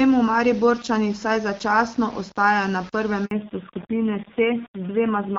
temu Mariborčani vsaj začasno ostajajo na prvem mestu skupine C z dvema